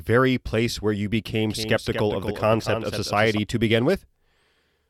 very place where you became skeptical of the concept of society to begin with.